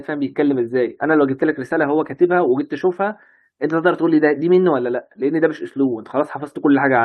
فاهم بيتكلم ازاي انا لو جبت لك رساله هو كاتبها وجيت تشوفها انت تقدر تقول لي ده دي منه ولا لا لان ده مش اسلوبه انت خلاص حفظت كل حاجه